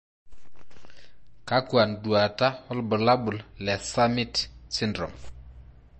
Kakwa nduata wobulabul le summitt syndrome?